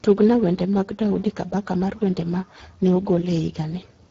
Tugna wende mag daudi kabaka mar wende ma ne ogol e higani